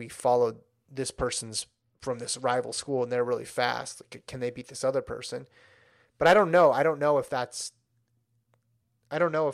we followed this person's from this rival school and they're really fast. Like, can they beat this other person? But I don't know. I don't know if that's I don't know if